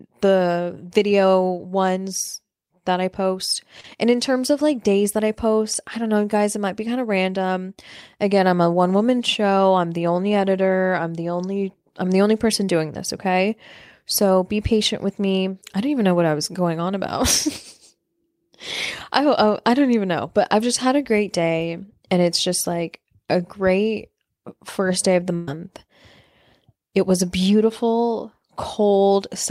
the video ones that I post. And in terms of like days that I post, I don't know, guys, it might be kind of random. Again, I'm a one woman show. I'm the only editor. I'm the only I'm the only person doing this, okay? So be patient with me. I don't even know what I was going on about. I oh, I don't even know, but I've just had a great day and it's just like a great first day of the month. It was a beautiful cold,